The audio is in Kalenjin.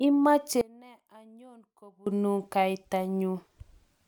imeche kobunu kaita nyu